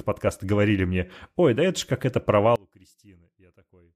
подкаста, говорили мне, ой, да это же как это провал у Кристины. Я такой,